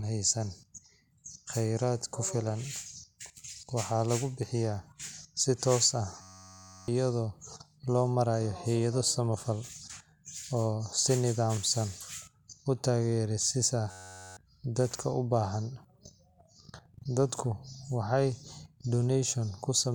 haysan kheyraad ku filan. Waxaa lagu bixiyaa si toos ah iyadoo loo marayo hay’ado samafal oo si nidaamsan u gaarsiisa dadka u baahan. Dadku waxay donation ku